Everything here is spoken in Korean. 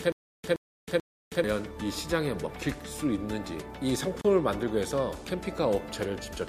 과연 이 시장에 먹힐 수 있는지 이 상품을 만들기 위해서 캠핑카 업체를 직접